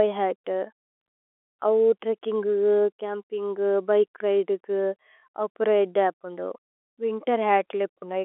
ഹത് അവു trekking. Camping ബികേ രിദേകു അവു। പുര ഹേഅദ് അപുന്ദു വിന്തേര് ഹത് ലേപുന്ദു